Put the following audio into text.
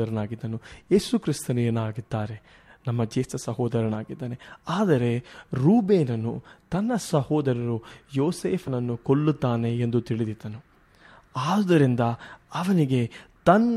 ಸಹೋದರನಾಗಿದ್ದನು ಯೇಸು ಕ್ರಿಸ್ತನೇನಾಗಿದ್ದಾರೆ ನಮ್ಮ ಜೇಸ ಸಹೋದರನಾಗಿದ್ದಾನೆ ಆದರೆ ರೂಬೇನನು ತನ್ನ ಸಹೋದರರು ಯೋಸೇಫನನ್ನು ಕೊಲ್ಲುತ್ತಾನೆ ಎಂದು ತಿಳಿದಿದ್ದನು ಆದ್ದರಿಂದ ಅವನಿಗೆ ತನ್ನ